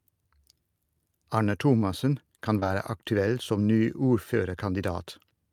Arne Thomassen kan være aktuell som ny ordførerkandidat.